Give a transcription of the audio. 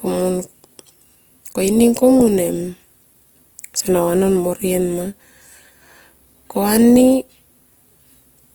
komun ko ining komun em sona vanon morien ma, ko ani